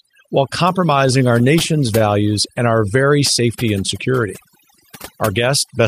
while compromising our nation's values and our very safety and security. Our guest,